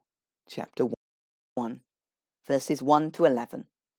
chapter 1, verses 1 to 11.